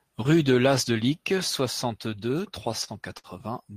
Rue de l'As de Licques, soixante-deux, trois cent quatre-vingts